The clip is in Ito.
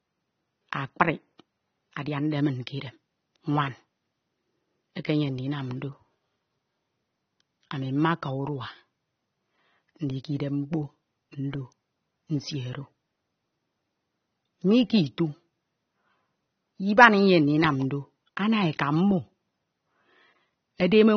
akpri adiande min ke eden nwan ekeyem ndiam ndo ami nmaka uma ndika nkedeo mkpo nxo nsie oro mi ke itu iban iyem ndinam ndo ana eka mmo edeme